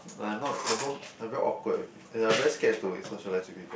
like I'm not I don't I'm very awkward with pe~ and I very scared to socialize with people